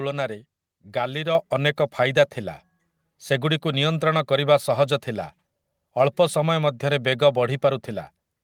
ତୁଳନାରେ ଗାଲିର ଅନେକ ଫାଇଦା ଥିଲା, ସେଗୁଡ଼ିକୁ ନିୟନ୍ତ୍ରଣ କରିବା ସହଜ ଥିଲା, ଅଳ୍ପ ସମୟ ମଧ୍ୟରେ ବେଗ ବଢ଼ି ପାରୁଥିଲା,